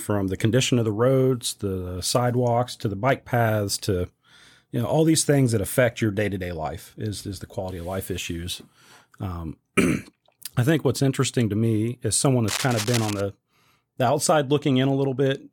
from the condition of the roads, the sidewalks, to the bike paths, to you know all these things that affect your day-to-day life is is the quality of life issues. Um, I think what's interesting to me is someone that's kind of been on the the outside looking in a little bit,